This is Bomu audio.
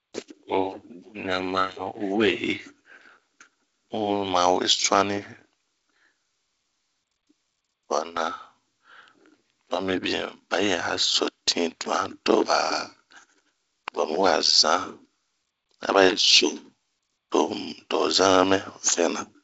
Ooh bunma weyi, bun ma we suani tuana ,tuan mibin bayi bɛ so tinh to ba mi wazan, aba yi soo to ho zamɛ vo.